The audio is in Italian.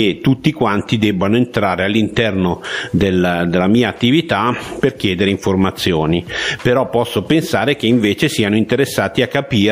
che tutti quanti debbano entrare entrare all'interno del, della mia attività per chiedere informazioni, però posso pensare che invece siano interessati a capire